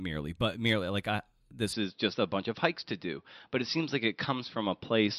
merely, but merely like I, this is just a bunch of hikes to do. But it seems like it comes from a place